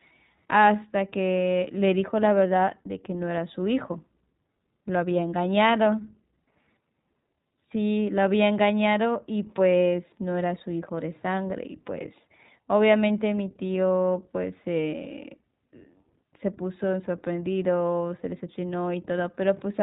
hasta que le dijo la verdad de que no era su hijo. Lo había engañado. Sí, lo había engañado y pues no era su hijo de sangre y pues obviamente mi tío pues eh, se puso en sorprendido, se decepcionó y todo, pero pues